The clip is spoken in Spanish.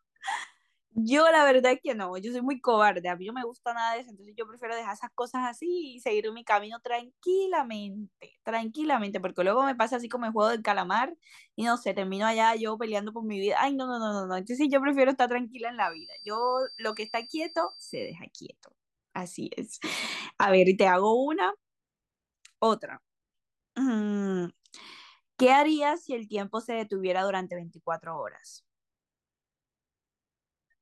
yo la verdad es que no, yo soy muy cobarde, a mí no me gusta nada de eso, entonces yo prefiero dejar esas cosas así y seguir mi camino tranquilamente, tranquilamente, porque luego me pasa así como el juego del calamar y no sé, termino allá yo peleando por mi vida. Ay, no, no, no, no, no. Entonces yo prefiero estar tranquila en la vida. Yo lo que está quieto, se deja quieto. Así es. A ver, y te hago una, otra. Mm, ¿Qué harías si el tiempo se detuviera durante 24 horas?